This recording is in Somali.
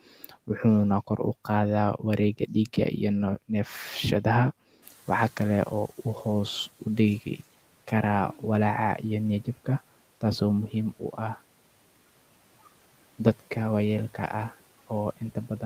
wuxuuna kor u qaadaa wareegga dhiigga iyo neefsashada. Waxa kale oo uu hoos u dhigi karaa walaaca iyo niyad-jabka, taasoo muhiim u ah dadka waayeelka ah oo inta badan